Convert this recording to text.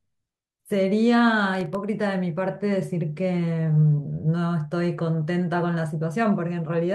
Sería hipócrita de mi parte decir que mm, no estoy contenta con la situación, porque en realidad